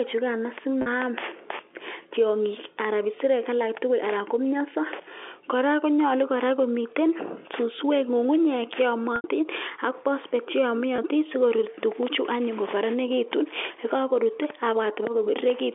kan is simaam tyong'ik anan ko kisirek alak tugul aran ko mnyoso kora ko nyalu kora ko miten suswek ng'ung'unyek che amatin ak pospet chi yamiatin si korut tukuchu anyun ko karanekitun, ye kakurut abwat koko biririkitun